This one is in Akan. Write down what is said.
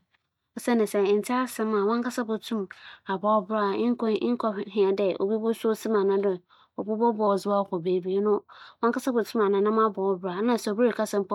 a, mepɛ sen dɛ munnhu adze siantsir nye dɛ, sɛ nntse asɛm a ͻyɛ a ͻno oye kakra osiandɛ ikitsa w'enyiwa a ibotum dze akͻ beebi erohwehwɛ dɛ ebͻkͻ biara mbom sɛ nnhu adze a gyedɛ dabiara obi ka wo ho ana etum akͻ beebi a epɛ dɛ ekͻ. Sɛ amona bi mpo na